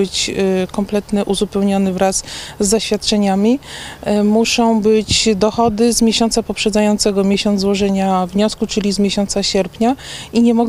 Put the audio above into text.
być y, kompletny, uzupełniony wraz z zaświadczeniami. Y, muszą być dochody z miesiąca poprzedzającego miesiąc złożenia wniosku, czyli z miesiąca sierpnia i nie mogą